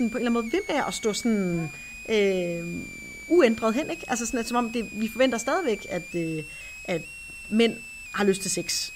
sådan på en eller anden måde ved med at stå sådan øh, uændret hen, ikke? Altså sådan, at, som om det, vi forventer stadigvæk, at, øh, at mænd har lyst til sex